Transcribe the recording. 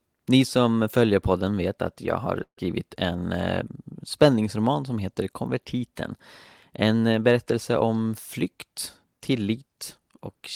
Ni som följer podden vet att jag har skrivit en eh, spänningsroman som heter Konvertiten. En berättelse om flykt, tillit och